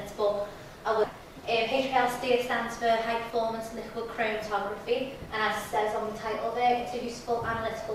but I will Um, HPLC stands for High Performance Liquid Chromatography, and as it says on the title there, it's a useful analytical